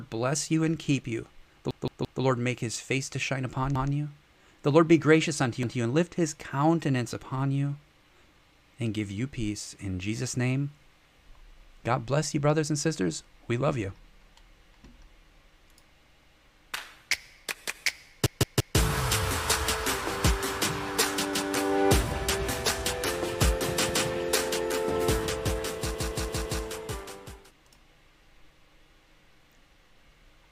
bless you and keep you. The Lord make his face to shine upon you. The Lord be gracious unto you and lift his countenance upon you and give you peace. In Jesus' name, God bless you, brothers and sisters. We love you.